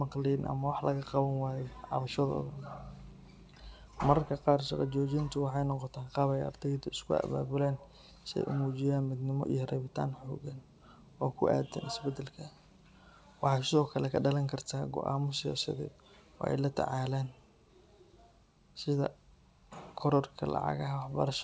maqlayn ama wax laga qaban waayo cabashadooda. Mararka qaar, shaqo joojintu waxay noqotaa qaab ay ardaydu isku abaabulaan si ay u muujiyaan midnimo iyo rabitaan xooggan oo ku aaddan isbedelka. Waxay sidoo kale ka dhalan kartaa go’aamo siyaasadeed oo ay la tacaalayaan, sida kororka lacagaha waxbarashada